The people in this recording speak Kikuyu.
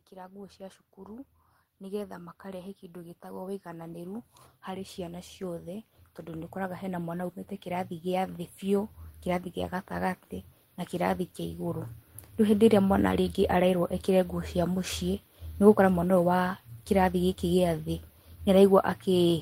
magĩkĩra nguo cia cukuru nĩgetha makarehe kĩndũ gĩtagwo ũiganĩrĩru harĩ ciana ciothe, tondũ nĩũkoraga hena mwana umĩte kĩrathi gĩa thĩ biũ, kirathi gĩa gatagatĩ, na kĩrathi kĩa igũrũ. Rĩu rĩrĩa mwana rĩngĩ arerwo ekĩra nguo cia mũciĩ , nĩ ũgũkora mwana ũyũ wa kĩrathi gĩkĩ gĩa thĩ nĩ araigua